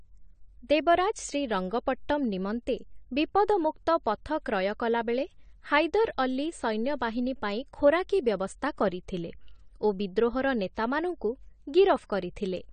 ଦେବରାଜ ଶ୍ରୀରଙ୍ଗପଟ୍ଟମ୍‌ ନିମନ୍ତେ ବିପଦମୁକ୍ତ ପଥ କ୍ରୟ କଲାବେଳେ, ହାଇଦର୍‌ ଅଲ୍ଲୀ ସୈନ୍ୟବାହିନୀ ପାଇଁ ଖୋରାକୀ ବ୍ୟବସ୍ଥା କରିଥିଲେ ଓ ବିଦ୍ରୋହର ନେତାମାନଙ୍କୁ ଗିରଫ କରିଥିଲେ